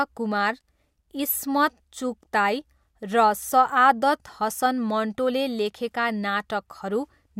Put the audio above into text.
कुमार, इस्मत चुगताई र सआदत हसन मन्टोले लेखेका नाटकहरू